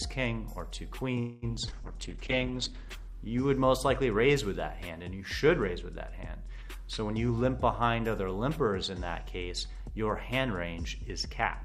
king or two queens or two kings, you would most likely raise with that hand and you should raise with that hand. So when you limp behind other limpers in that case, your hand range is capped.